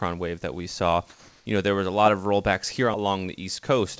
wave that we saw, you know, there was a lot of rollbacks here along the East Coast